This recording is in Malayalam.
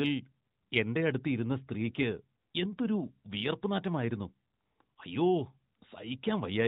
എന്റെയടുത്ത് ഇരുന്ന സ്ത്രീക്ക് എന്തൊരു വിയര്‍പ്പ് നാറ്റമായിരുന്നു, അയ്യോ സഹിക്കാന്‍ വയ്യായിരുന്നു.